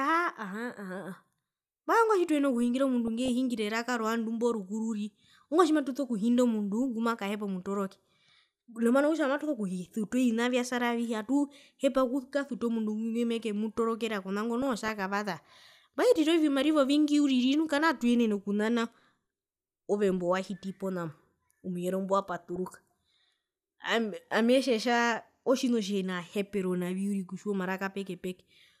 aahaa aahaa ahaa mbwae ongwae tjituhina kuhingira omundu ngehingira eraka rovandu mbo rukuru uriri ongwae tjimatuso kuhinda omundu ngumakahepa omutoroke nambano okutja matuso kusuta ovina vya sara avihe atuhepa okukasuta omundu ngumekemutorokera kona ngoho tjakavasa mairireovimariva ovingi uriri nu kanaa tuyenene okuna nao ove ngo wahiti pona mbo omuyerombo wapaturuka ami etjetja otjina otjinahepero uriri okutjiwa omaraka peke peke.